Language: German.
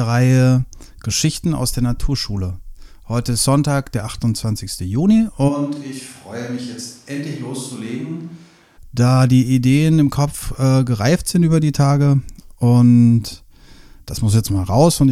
Reihe Geschichten aus der Naturschule. Heute ist Sonntag, der 28. Juni und ich freue mich jetzt endlich loszulegen, da die Ideen im Kopf äh, gereift sind über die Tage und das muss jetzt mal raus und